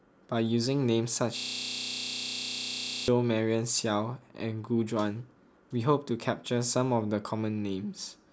by using names such Jo Marion Seow and Gu Juan we hope to capture some of the common names